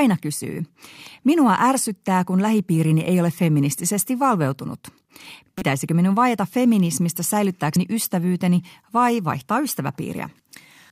Taina kysyy. Minua ärsyttää, kun lähipiirini ei ole feministisesti valveutunut. Pitäisikö minun vaieta feminismistä säilyttääkseni ystävyyteni vai vaihtaa ystäväpiiriä?